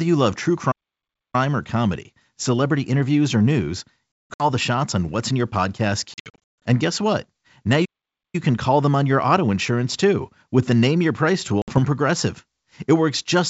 you love true crime or comedy, celebrity interviews or news, you call the shots on What's in Your Podcast queue. And guess what? Now you can call them on your auto insurance too with the Name Your Price tool from Progressive. It works just